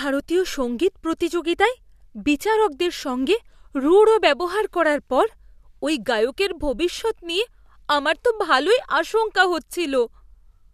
সঙ্গীত প্রতিযোগিতায় বিচারকদের সঙ্গে রূঢ় ব্যবহার করার পর ওই গায়কের ভবিষ্যৎ নিয়ে আমার তো ভালোই আশঙ্কা হচ্ছিল।